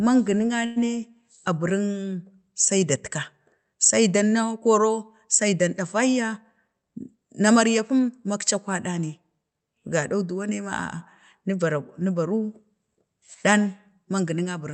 mangunane a bureng saidatka, saidan na koro saidan ɗavayya na mariya pum maksa kwaɗanay, gaɗau duwon ne, ai ma aa n u varu, navara maganane a